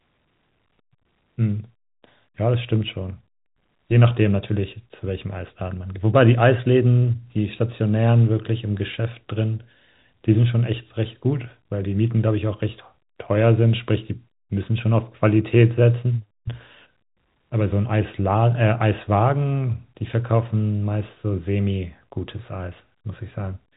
Mhm. Ja, das stimmt schon. Je nachdem natürlich, zu welchem Eisladen man geht. Wobei die Eisläden, die stationären wirklich im Geschäft drin, die sind schon echt recht gut, weil die Mieten, glaube ich, auch recht teuer sind. Sprich, die müssen schon auf Qualität setzen. Aber so ein Eisla äh, Eiswagen, die verkaufen meist so semi-gutes Eis, muss ich sagen,